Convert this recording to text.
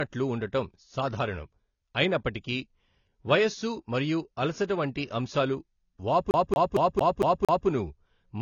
ఉండటం సాధారణం అయినప్పటికీ, వయస్సు మరియు అలసట వంటి అంశాలు వాపును